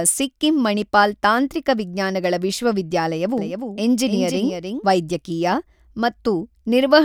ಸಿಕ್ಕಿಂ ಮಣಿಪಾಲ್ ತಾಂತ್ರಿಕ ವಿಜ್ಞಾನಗಳ ವಿಶ್ವವಿದ್ಯಾಲಯವು ಎಂಜಿನಿಯರಿಂಗ್, ವೈದ್ಯಕೀಯ, ಮತ್ತು